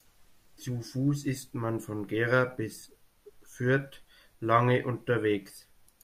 Zu Fuß ist man von Gera bis Fürth lange unterwegs